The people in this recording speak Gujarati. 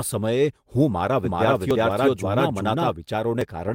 સમયે, હું મારા વિદ્યાર્થીઓ દ્વારા જૂના મનાતા વિચારોને કારણે